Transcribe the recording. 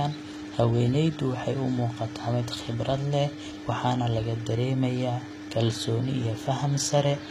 Haweeneydu waxay u muuqataa mid khibrad leh, waxaana laga dareemayaa kalsooni iyo faham sare.